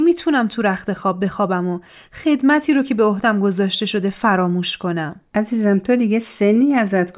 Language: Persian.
نمیتونم تو رخت خواب بخوابم و خدمتی رو که به عهدم گذاشته شده فراموش کنم. عزیزم تو دیگه سنی ازت